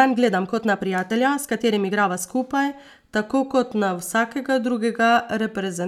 Nanj gledam kot na prijatelja, s katerim igrava skupaj, tako kot na vsakega drugega